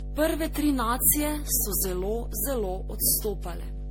Prve tri nacije so zelo zelo odstopale.